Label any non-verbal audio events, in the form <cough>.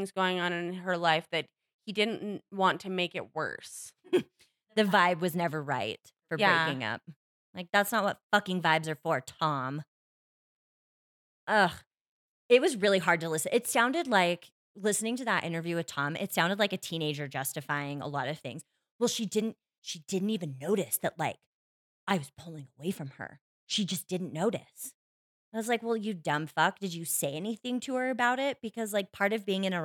going on in her life that he didn't want to make it worse <laughs> the vibe was never right for yeah. breaking up like that's not what fucking vibes are for tom ugh it was really hard to listen. It sounded like listening to that interview with Tom, it sounded like a teenager justifying a lot of things. Well, she didn't she didn't even notice that like I was pulling away from her. She just didn't notice. I was like, "Well, you dumb fuck, did you say anything to her about it?" Because like part of being in a